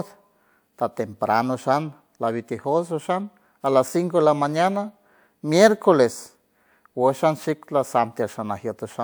ta temprano sham lavitie josh osham a las cinco de la mañana miércoles wesh an shik lasam sanajiet tishom.